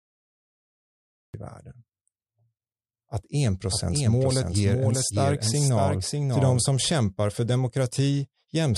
i världen. Att enprocentsmålet ger en stark signal till de som kämpar för demokrati,